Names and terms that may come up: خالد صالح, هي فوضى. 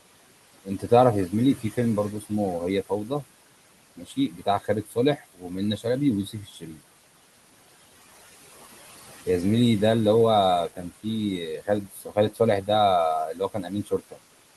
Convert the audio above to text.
انت تعرف يا زميلي في فيلم برضو اسمه هي فوضى ماشي بتاع خالد صالح ومنة شلبي ويوسف الشريف يا زميلي ده اللي هو كان فيه خالد خالد صالح ده اللي هو كان امين شرطة